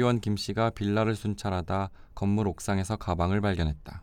김 씨가 빌라를 순찰하다 건물 옥상에서 가방을 발견했다.